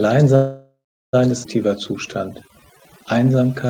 Alleinsein ist objektiver Zustand, Einsamkeit